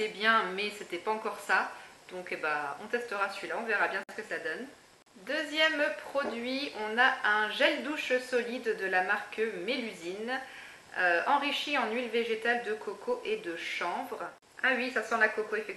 bien mais c'était pas encore ça. Donc eh ben, on testera celui-là, on verra bien ce que ça donne. Deuxième produit, on a un gel douche solide de la marque Mélusine, euh, enrichi en huile végétale de coco et de chanvre. Ah oui, ça sent la coco